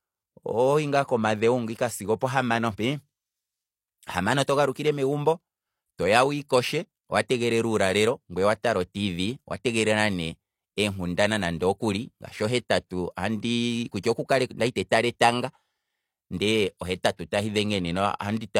ohohi ngaa komadhewo sigo opohamano ngaa mpe, ohamano to galukile megumbo, toya wiikoshe, owa tegelela uulale, ngwee watala o tv wa tegelela eenkundana nande okuli, ngaashi ohetatu, kutya okukale kwali te tala etanga ndee ohetatu tahi dhenge nena ohandi tala